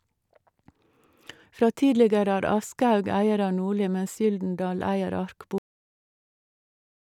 Fra tidligere er Aschehoug eier av Norli, mens Gyldendal eier Ark-bokhandlene.